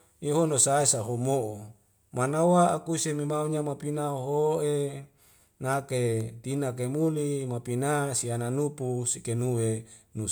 ihono sae sa'homo'o manawa akuse memaunya mapina hoho'e nake tina kai muli mapina siana lup pus sikenue nusa